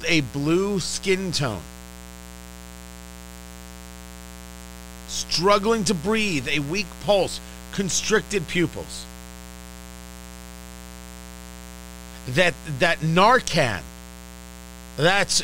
a blue skin tone struggling to breathe a weak pulse constricted pupils that that Narcan that's